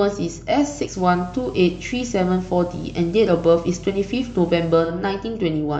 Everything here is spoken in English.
is S six one two eight three seven four D and date of birth is twenty five November nineteen twenty one